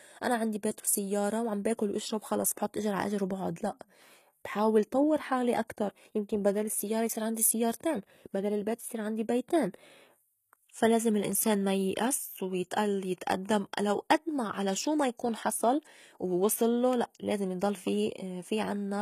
أنا عندي بيت وسيّارة وعم باكُل وأشرب خلص بحُط إجر عا إجر وبعُد لأ، بحاول طوّر حالي أكتر يمكن بدال السيّارة يصير عندي سيّارتين، بدل البيت يصير عندي بيتين. فا لازم الإنسان ما ييأس ويتئل يتئدّم لو أد ما على شو ما يكون حصل و وصلّو لأ لازم يضل في- في عنّا